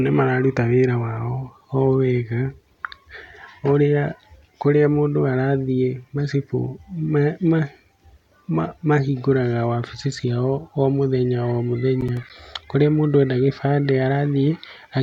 nĩ mararuta wĩra wao o wega, ũrĩa kũrĩa mũndũ arathiĩ, macibu mahingũraga wabici ciao o mũthenya o mũthenya. Kũrĩa mũndũ enda gĩbandĩ arathiĩ